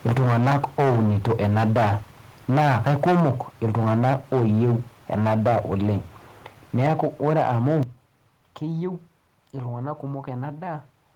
iltung'anak ounito ena daa naa kaikumok iltung'anak oyieu ena daa oleng neku ore amu keyieu iltung'anak kumok ena daa